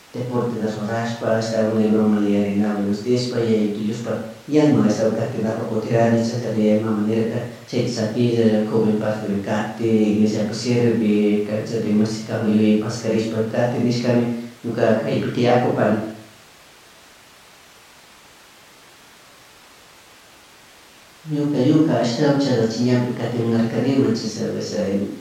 deporteta rurashpa ashatawan librowan leyeriwan imashtishpa yayitu Diospak ñanman ashtawan katinakapuk kutik kani chashnata yaya mama nirka chayta saquilla joven partepi kati iglesiapi sirvi canllaltik imashi kanpak yuyay pascarishpa kati nishkami ñuka kaypi tiyakupani. Ñuka ñuka ashtawan cha chay ñanpi katimun karnimi chay cerveza ima